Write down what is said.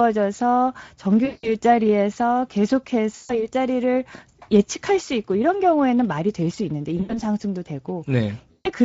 이루어져서 정규직 일자리에서 계속해서 일자리를 예측할 수 있고 이런 경우에는 말이 될 수 있는데 임금 상승도 되고 네. 그런